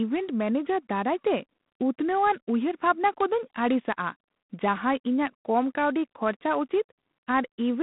event manager ᱫᱟᱨᱟᱭᱛᱮ ᱩᱛᱱᱟᱹᱣᱟᱱ ᱩᱭᱦᱟᱹᱨ ᱵᱷᱟᱵᱱᱟ ᱠᱚᱫᱚᱧ ᱟᱹᱲᱤᱥᱟᱜᱼᱟ ᱡᱟᱦᱟᱸᱭ ᱤᱧᱟᱹᱜ ᱠᱚᱢ ᱠᱟᱹᱣᱰᱤ ᱠᱷᱚᱨᱪᱟ ᱩᱪᱤᱛ ᱟᱨ ᱤᱵᱷᱮᱱᱴ